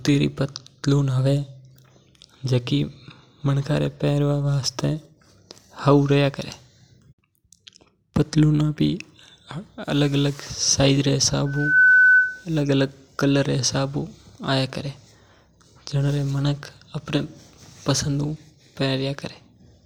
री पतलून मनका रे पेरवा वास्ते हऊ रेया करे। पतलून भी अलग-अलग साइज री और अलग-अलग पेया री हया करे।